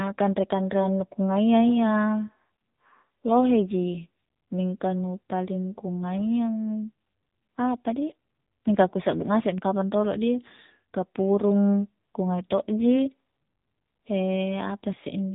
kanre-kanreang nu ku ngaia iya lohe ji mingka nu paling ku ngaia apadi mingka ku sa'bu ngasekmi kapang rolo' dih kapurung ku ngai to' ji apa isse injo